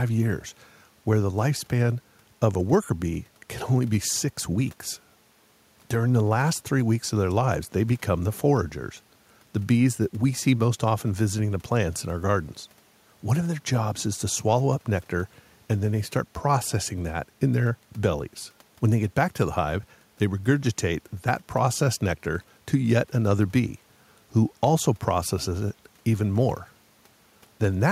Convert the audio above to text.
years, where the lifespan of a worker bee can only be six weeks. During the last three weeks of their lives, they become the foragers, the bees that we see most often visiting the plants in our gardens. One of their jobs is to swallow up nectar, and then they start processing that in their bellies. When they get back to the hive, they regurgitate that processed nectar to yet another bee, who also processes it even more. Then that